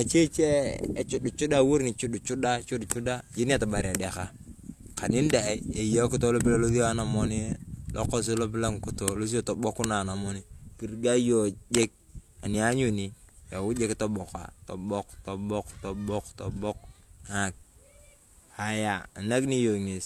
ng’ache echuduchudas teyeni yong atamari edekaa. Kaneni dae, eyei ekitoe lopelem elosio anamani lokosi tobokunae anamoni. Kirigae yong jik, ani iyanyuni tobokaa tobok tobok tobok. Ayaa naak yong ngesi